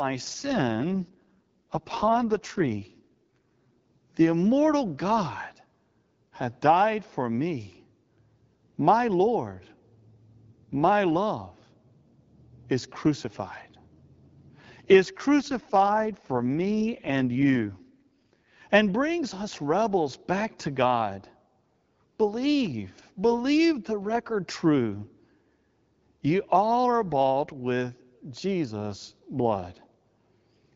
my sin upon the tree, the immortal God hath died for me. My Lord, my love, is crucified, is crucified for me and you, and brings us rebels back to God. Believe, believe the record true. You all are bought with Jesus' blood.